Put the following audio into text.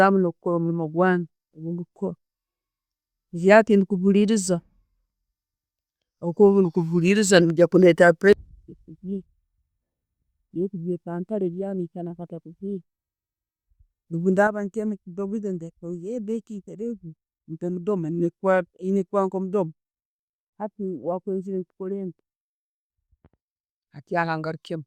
no'kukora omuliimu gwange ogundi kukora. Ebyawe tinkubihuliriza, okubihuliriza nebeija kundetera bintu byo kwetantara ebyo nenisana atakubihura, nenefora nko'mudooma, hati wakwenzere nkukole nta, hati aho angarukemu.